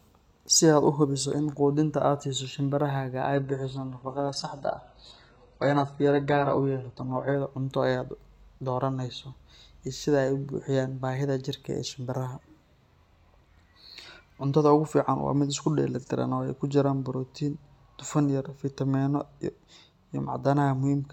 Si aad u hubiso in quudinta aad siiso shimbirahaaga ay bixiso nafaqada saxda ah, waa inaad fiiro gaar ah u yeelataa noocyada cunto ee aad u dooranayso iyo sida ay u buuxinayaan baahiyaha jirka ee shimbiraha. Cuntada ugu fiican waa mid isku dheelitiran oo ay ku jiraan borotiin, dufan yar, fiitamiinno iyo macdanaha muhiimka